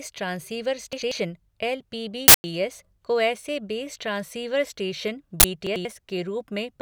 transceiver station LPBTS को ऐसे base transceiver station BTS के रूप में